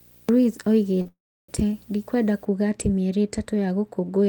Ruiz oigĩte "ndikwenda kuuga atĩ mĩeri ĩtatũ ya gũkũngũĩra